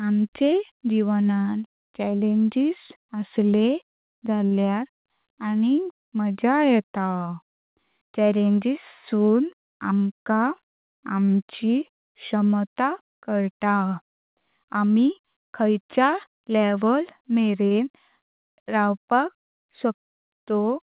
आमचे जीवनांत षड्यंत्रासे असले जाल्यार अनिक मजा येता। षड्यंत्रासों आमका आमची क्षमता कळता। आमी खायच्या लेवल मरेण लवपाक शकतो